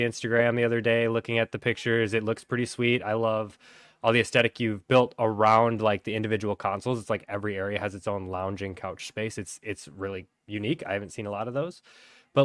Instagram the other day, looking at the pictures. It looks pretty sweet. I love all the aesthetic you've built around like the individual consoles. It's like every area has its own lounging couch space. It's it's really unique. I haven't seen a lot of those. But